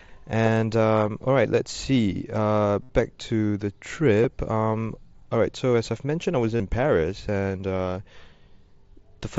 And um, all right, let's see. Uh, back to the trip. Um, all right. So as I've mentioned, I was in Paris, and uh, the